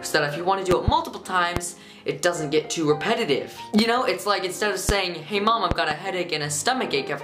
so that if you want to do it multiple times, it doesn't get too repetitive. You know, it's like instead of saying, hey mom, I've got a headache and a stomach ache every